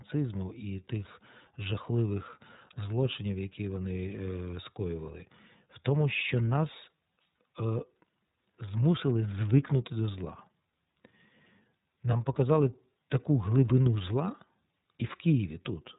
нацизму і тих жахливих злочинів, які вони е, скоювали, в тому, що нас е, змусили звикнути до зла. Нам показали таку глибину зла і в Києві тут,